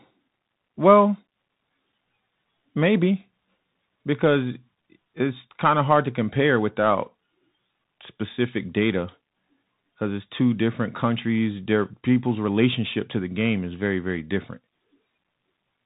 Well, maybe because it's kind of hard to compare without specific data because it's two different countries. Their people's relationship to the game is very, very different,